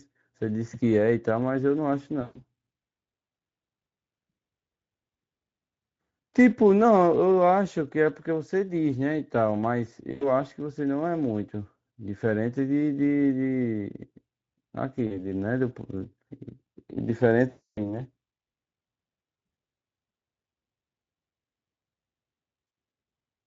você disse que é e tal, mas eu não acho, não. Tipo, não, eu acho que é porque você diz, né, e tal, mas eu acho que você não é muito diferente de, de, de- aqui, de, né, do, diferente né?